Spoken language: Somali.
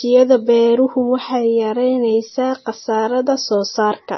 beeruhu waxay yaraynaysaa khasaaraha soosaarka.